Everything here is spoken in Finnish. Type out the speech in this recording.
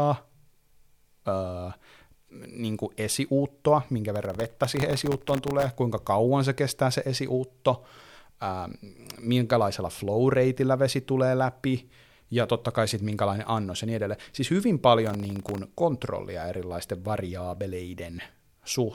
öö, niin kuin esiuuttoa, minkä verran vettä siihen esiuuttoon tulee, kuinka kauan se kestää se esiuutto, öö, minkälaisella flow rateillä vesi tulee läpi, ja totta kai sitten minkälainen annos ja niin edelleen. Siis hyvin paljon niin kuin kontrollia erilaisten variaabeleiden